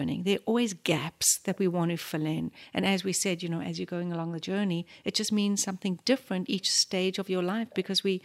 learning. There are always gaps that we want to fill in. And as we said, you know, as you're going along the journey, it just means something different each stage of your life because we